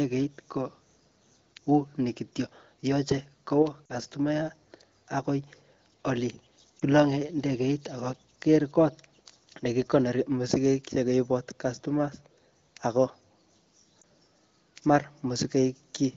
ndegeit kouni kityo. Yoche kowo kastomaiyat akoi ole kilange ndegeit akoker kot nekikonori musiket chekoibot customers, ako mar musiket kiy